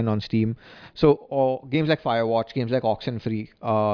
on Steam. So uh, games like Firewatch, games like Oxenfree, uh,